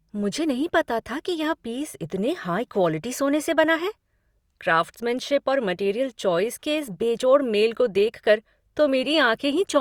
मुझे नहीं पता था कि यह पीस इतने हाई क्वालिटी सोने से बना है। क्राफ्ट्समैनशिप और मटीरियल चॉइस के इस बेजोड़ मेल को देखकर तो मेरी आँखें ही